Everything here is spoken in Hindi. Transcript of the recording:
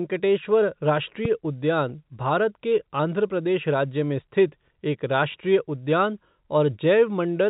वेंकटेश्वर राष्ट्रीय उद्यान भारत के आंध्र प्रदेश राज्य में स्थित एक राष्ट्रीय उद्यान और जैवमण्डल